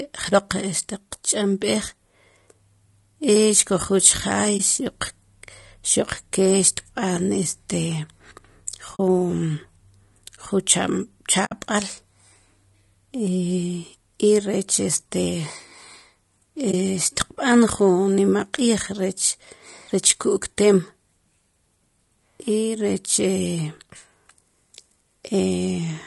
teq chamb'eej i xkujul chjaay xuq kee xtb'aan este juun cha'b'al i rech este xtikb'an jun nimaq'iij rech ku'kteem i rech